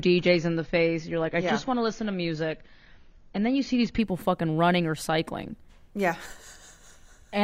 DJs in the face. You're like, I Yeah. just want to listen to music. And then you see these people fucking running or cycling. Yeah. And